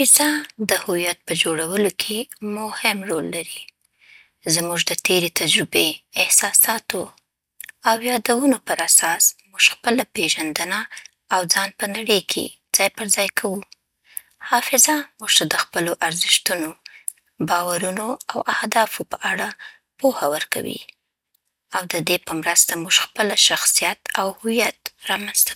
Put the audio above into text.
د هویت په جوړولو کې مهم رول لري. زموږ د تېرې تجربې، احساساتو، او یادونو پراساس، موږ خپله پېژندنه او ځان په نړۍ کې ځای پر ځای کوو. حافظه موږ ته د خپلو ارزښتونو، باورونو او اهدافو په اړه پوهه ورکوي، او د دې په مرسته موږ خپله شخصیت او هویت رامنځته